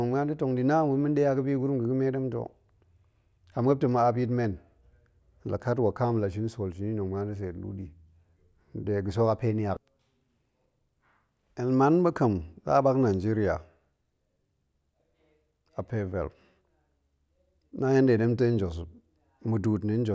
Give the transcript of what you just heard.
tong ma̱an da̱ tong ɗi na ma̱n, ma̱n ɗe a gurum ga̱ ga̱me ɗem ta̱ o, a muop ta̱ ma̱ ap yit men, la kat wakam, la shin sool shini, tong ma̱an da̱ set luu ɗi, pe ga̱ sek a pe niak. hen man ba ka̱m la ɓak nigeria a pe vel, na hen ɗe ɗemtei njos o. muduut nda̱ njos